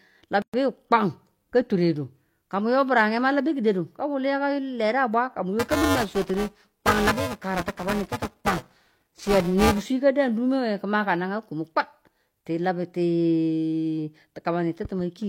labi kwan ka turedu. ka ng yo bi̱ram me labi ki̱ dadu ka wul lo ya ka leda a bwa ka ng yo kamburu ma swati ye kwan labi ki̱ karadu ti̱kabanitu kwan. chi a ne kuswi ka dan kum we ki̱ ma ka nagang kumu kwan we ti ti̱kabanitu ma ki̱n